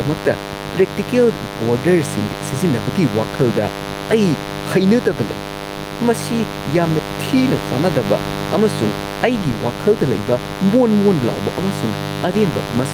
Practical ꯕꯣꯔꯗꯔꯁꯤꯡ ꯁꯤꯖꯤꯟꯅꯕꯒꯤ ꯋꯥꯈꯜꯗ ꯑꯩ ꯍꯩꯅꯗꯕ ꯂꯩ꯫ ꯃꯁꯤ ꯌꯥꯝꯅ ꯊꯤꯅ ꯆꯥꯅꯗꯕ ꯑꯃꯁꯨꯡ ꯑꯩꯒꯤ ꯋꯥꯈꯜꯗ ꯂꯩꯕ ꯃꯣꯟ ꯃꯣꯟ ꯂꯥꯎꯕ ꯑꯃꯁꯨꯡ ꯑꯔꯦꯝꯕ